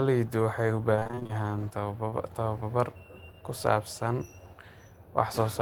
Beeralayda waxay u baahan yihiin tababar ku saabsan wax soo